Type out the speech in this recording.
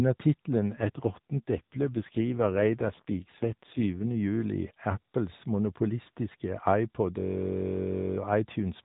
Under tittelen "Et råttent eple" beskriver Reidar Spigseth 7. juli Apples monopolistiske iPod- og